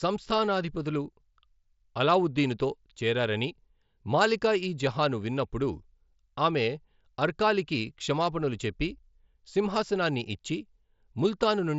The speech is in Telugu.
సంస్థానాధిపతులు అలావుద్దీనుతో చేరారని మాలికా ఇ జహాను విన్నప్పుడు, ఆమె అర్కాలికి క్షమాపణలు చెప్పి, సింహాసనాన్ని ఇచ్చి, ముల్తాను